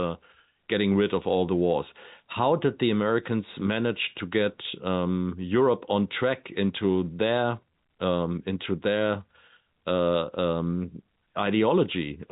uh, getting rid of all the wars. How did the Americans manage to get um, Europe on track into their um, into their uh, um, ideology